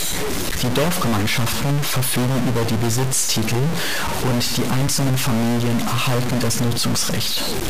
Die Dorfgemeinschaften verfügen über die Besitztitel und die einzelnen Familien erhalten das Nutzungsrecht.